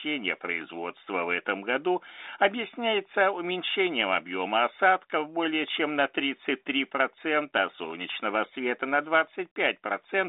производства в этом году объясняется уменьшением объема осадков более чем на 33%, а солнечного света на 25%,